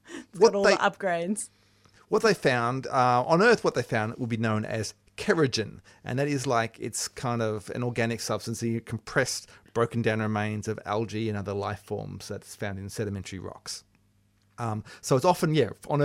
what all they, the upgrades what they found uh, on Earth, what they found will be known as kerogen, and that is like it's kind of an organic substance, the compressed, broken down remains of algae and other life forms that's found in sedimentary rocks. Um, so it's often, yeah, on